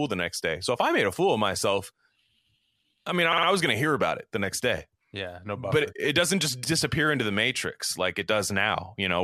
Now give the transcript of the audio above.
the next day so if i made a fool of myself i mean i was gonna hear about it the next day yeah no buffer. but it, it doesn't just disappear into the matrix like it does now you know